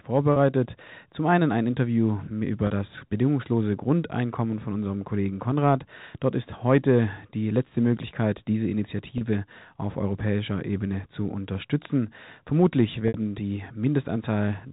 vorbereitet zum einen ein Interview über das bedingungslose Grundeinkommen von unserem Kollegen Konrad. Dort ist heute die letzte Möglichkeit, diese Initiative auf europäischer Ebene zu unterstützen. Vermutlich werden die Mindestanzahl